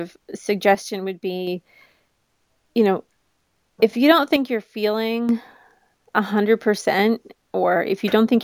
suggestion would be, you know, if you don't think you're feeling a hundred percent, or if you don't think